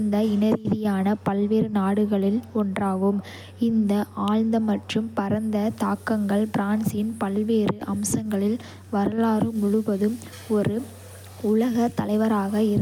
மிகுந்த இனரீதியான பல்வேறு நாடுகளில் ஒன்றாகும். இந்த ஆழ்ந்த மற்றும் பரந்த தாக்கங்கள் பிரான்ஸின் பல்வேறு அம்சங்களில் வரலாறு முழுவதும் ஒரு உலகத் தலைவராக